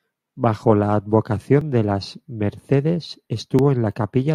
Bajo la advocación de las Mercedes estuvo en la capilla